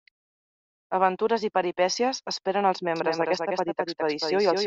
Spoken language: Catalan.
Aventures i peripècies esperen els membres d'aquesta petita expedició i els